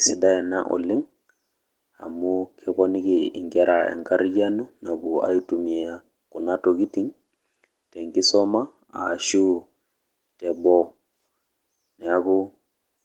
sidai ena oleng amukeponiki inkera enkariano napuo aitumia kunatokitin tenkisoma ashu teboo niaku